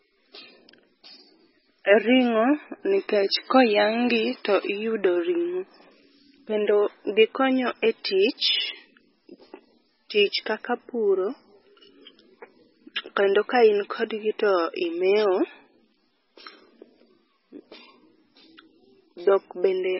ring'o nikech koyang' gi tiyudo ringo kendo gikonyo e tich, tich kaka puro kendo ka in kod gi to imewo. Dhok bende